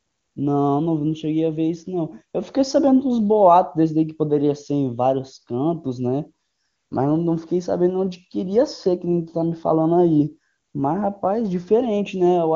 Não, não, não cheguei a ver isso, não. Eu fiquei sabendo dos boatos desde aí que poderia ser em vários cantos, né? Mas não, não fiquei sabendo onde queria ser, que nem tu tá me falando aí. Mas, rapaz, diferente, né? Eu